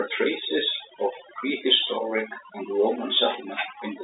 are traces of prehistoric and Roman settlement in the